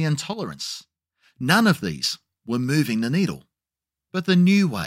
tolerance none of these were moving the needle. But the new way,